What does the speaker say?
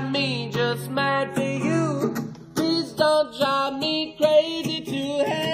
me just mad for you. Please don't drive me crazy too. Hey